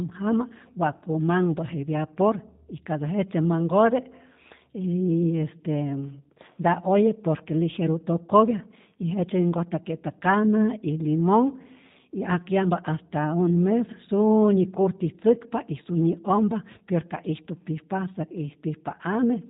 jama' wa'ku manhpä' je byapor, y ka tä jejtzye ma nkote yyy este nta oye, por que lijeru tokopya y jejtzyetä nkojtakye'ta kana y limonh y ak yampa't hasta un mes suuunyi curtitzäkpa y sunyi ompa, pior ka ijtu pijpa säk y pijpa ane